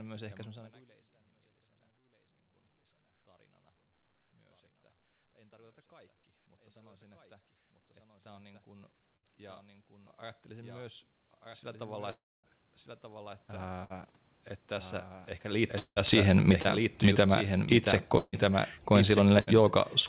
Ja mä näkisin tämän myös ehkä semmoisena niin kuin yleisinhimillisenä niin kuin tarinana myös, että, tai en tarkoita, että kaikki, mutta sanoisin, että, että tämä on niin kuin, ja ajattelisin myös sillä tavalla, ää, että tässä ehkä liittyy just siihen, mitä, mitä mä itse koin, koin silloin jooga sutria